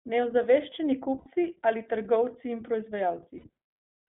Neozaveščeni kupci ali trgovci in proizvajalci?